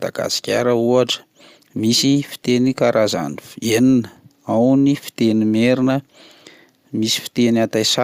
Madagasikara ohatra misy fiteny karazany enina ao ny fiteny merina, misy fiteny antaisaka,